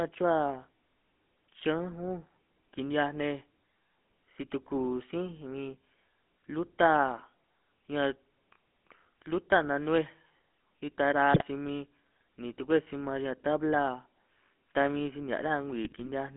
chuhuâ chián únj kini’hiaj nej si tuku’ sí min luta ñan luta nānj nuej ita ra’a sij min nī tugwêj sij man riñan tabla ta bin si níhià’ râ ngwiì kini’hiaj